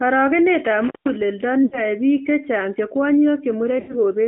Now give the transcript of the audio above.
Arogenetab muguleldo neyoe biik chechang' che kwonyik ak murenik kobeet